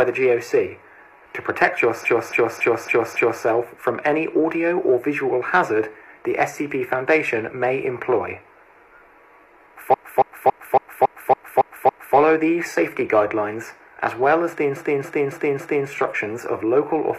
the GOC to protect yourself from any audio or visual hazard the SCP Foundation may employ. Follow these safety guidelines as well as the instructions of local